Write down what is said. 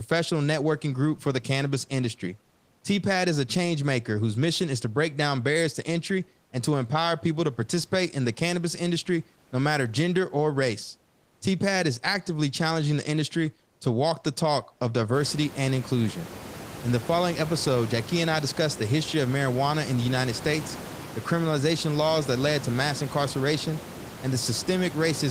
professional networking group for the cannabis industry. TPAD is a change maker whose mission is to break down barriers to entry and to empower people to participate in the cannabis industry, no matter gender or race. TPAD is actively challenging the industry to walk the talk of diversity and inclusion. In the following episode, Jackie and I discuss the history of marijuana in the United States, the criminalization laws that led to mass incarceration, and the systemic racism